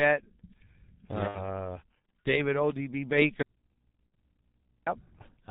Jett. Yeah. David ODB Baker. Yep.